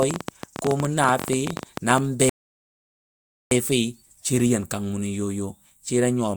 lɔi ko mu na fe nan be fi sai ja yen kangɔ yo yo sai da nyuwa